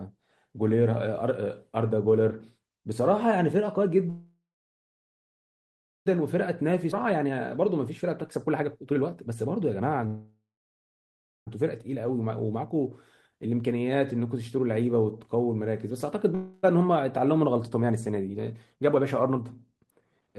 جولير أر- اردا جولر بصراحة يعني فرقة قوية جدا وفرقة تنافس بصراحة يعني برضو ما فيش فرقة بتكسب كل حاجة طول الوقت بس برضو يا جماعة انتوا فرقة تقيلة قوي ومع- ومعاكوا الإمكانيات انكم تشتروا لعيبة وتقووا المراكز بس أعتقد بقى ان هم اتعلموا من غلطتهم يعني السنة دي جابوا يا باشا أرنولد